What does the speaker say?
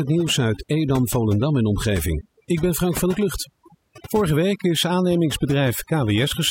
het nieuws uit Edam, Volendam en omgeving. Ik ben Frank van der Klucht. Vorige week is aannemingsbedrijf KWS